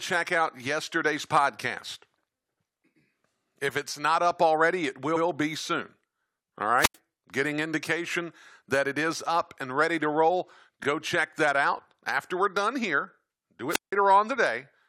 check out yesterday's podcast. If it's not up already, it will be soon. All right? Getting indication that it is up and ready to roll. Go check that out after we're done here. Do later on today,